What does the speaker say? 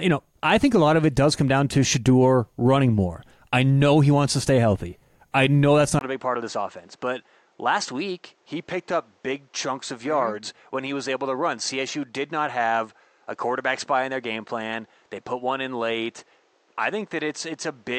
you know, I think a lot of it does come down to Shedeur running more. I know he wants to stay healthy. I know that's not a big part of this offense, but last week he picked up big chunks of mm-hmm. yards mm-hmm. when he was able to run. CSU did not have a quarterback spy in their game plan. They put one in late. I think that it's it's a